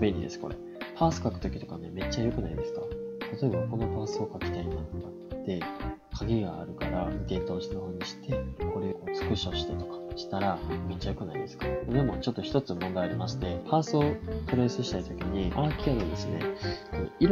便利です、これ。パース書くときとかね、めっちゃ良くないですか例えばこのパースを書きたいなとかって、影があるから、点倒しの方にして、これをスクショしてとか、したらめっちゃ良くないですかでもちょっと一つ問題ありまして、パースをトレースしたい時に、アーキアのですね、色